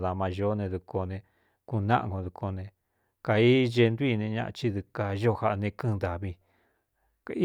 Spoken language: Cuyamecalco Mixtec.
ñoó ne dɨko ne kuꞌɨnáꞌa nko dɨko ne kaiñe ntú ine ñaaí dɨ kajꞌ ne kɨ́ɨn davi kíka